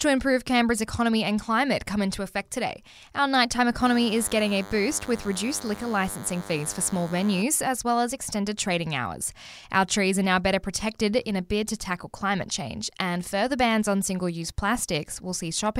to improve Canberra's economy and climate come into effect today. Our nighttime economy is getting a boost with reduced liquor licensing fees for small venues as well as extended trading hours. Our trees are now better protected in a bid to tackle climate change, and further bans on single use plastics will see shopping